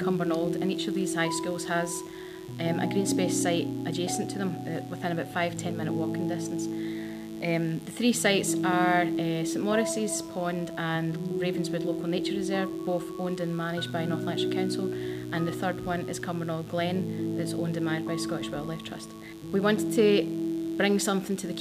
Cumbernauld, and each of these high schools has um, a green space site adjacent to them uh, within about five, ten minute walking distance. Um, the three sites are uh, St Maurice's Pond and Ravenswood Local Nature Reserve, both owned and managed by North Lanarkshire Council, and the third one is Cumbernauld Glen, that's owned and managed by Scottish Wildlife Trust. We wanted to bring something to the